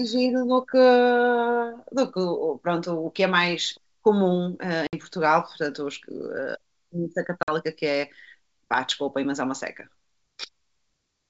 giro do que, do que pronto, o que é mais comum eh, em Portugal, portanto, os, que, eh, a missa católica que é, pá, desculpem, mas é uma seca.